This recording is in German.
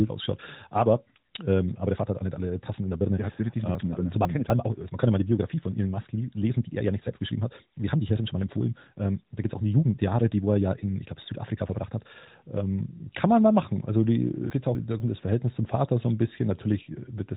wild ausgeschaut. Aber, ähm, aber der Vater hat auch nicht alle Tassen in der Birne. Der hat definitiv ähm, keine Tassen in der Birne. Zumal man auch, also man kann ja mal die Biografie von Elon Musk lesen, die er ja nicht selbst geschrieben hat. Wir haben die Hirn schon mal empfohlen. Ähm, da geht es auch um die Jugendjahre, die wo er ja in, ich glaube, Südafrika verbracht hat. Ähm, kann man mal machen. Also die, da geht es auch um das Verhältnis zum Vater so ein bisschen. Natürlich wird das